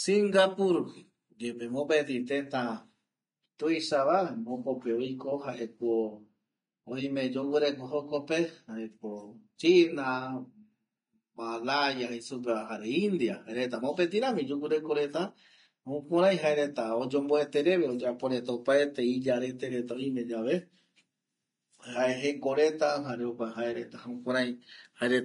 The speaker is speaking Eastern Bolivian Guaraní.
Singapur yepe mopeti tëta tuisava jaema jokope oiko jaeko oime yoguɨreko jokope jaeko china, malaya jei supeva jare india jaereta mopeti rami yoguɨreko reta jukurai jaereta oyomboete reve oyapo reta opaete iya rete rete reta oime yave jae jeko reta jare jokua jukurai jaereta